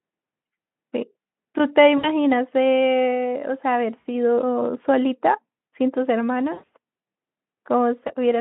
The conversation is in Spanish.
Sí. ¿Tú te imaginas, eh, o sea, haber sido solita sin tus hermanos? ¿Cómo se- hubiera